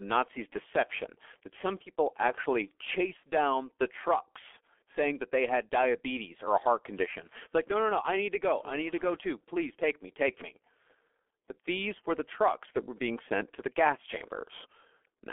Nazis' deception that some people actually chased down the trucks saying that they had diabetes or a heart condition. It's like, no, no, no, I need to go. I need to go too. Please take me, take me. But these were the trucks that were being sent to the gas chambers. And